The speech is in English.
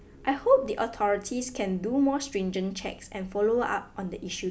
I hope the authorities can do more stringent checks and follow up on the issue